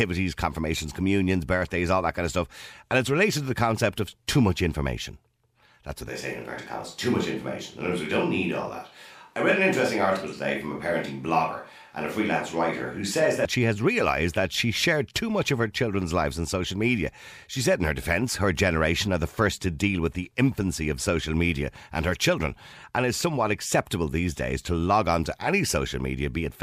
activities, confirmations, communions, birthdays, all that kind of stuff. And it's related to the concept of too much information. That's what they say in inverted commas. Too much information. In other words, we don't need all that. I read an interesting article today from a parenting blogger and a freelance writer who says that she has realised that she shared too much of her children's lives on social media. She said, in her defence, her generation are the first to deal with the infancy of social media and her children, and it's somewhat acceptable these days to log on to any social media, be it